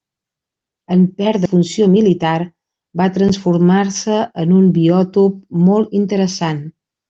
En perdre funció militar, va transformar-se en un biòtop molt interessant.